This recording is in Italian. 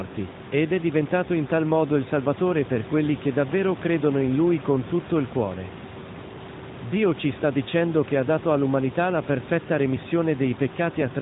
morti, ed è diventato in tal modo il Salvatore per quelli che davvero credono in lui con tutto il cuore. Dio ci sta dicendo che ha dato all'umanità la perfetta remissione dei peccati